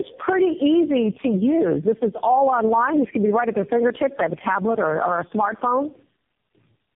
pretty easy to use. This is all online. This can be right at their fingertips. They have a tablet or, or a smartphone.